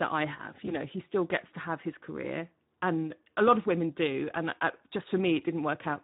that i have know he still gets to have his career and a lot of women do, and uh, just for me, it didn't work out